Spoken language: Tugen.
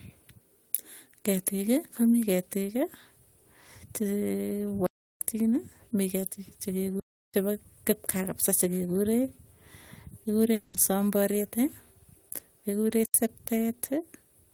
Ketiki komii ketiki, chee walatini mi ketik chekekure chepo kipkaa, kapsa chekekuree kikuree mosomborieti kekuree septeti,